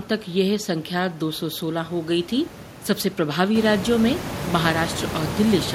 तक यह संख्या 216 हो गई थी सबसे प्रभावी राज्यों में महाराष्ट्र और दिल्ली